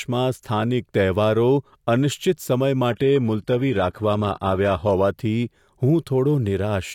પડોશમાં સ્થાનિક તહેવારો અનિશ્ચિત સમય માટે મુલતવી રાખવામાં આવ્યા હોવાથી હું થોડો નિરાશ